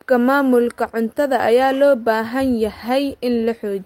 maamulka cuntada ayaa loo baahan yahay in la xoojiyo.